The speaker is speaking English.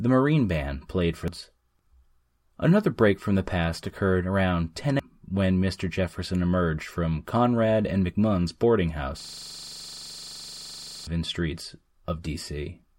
the Marine Band played for crowds. Another break from the past occurred around 10 a.m. when Mr. Jefferson emerged from Conrad and McMunn's boarding house uneven streets of D.C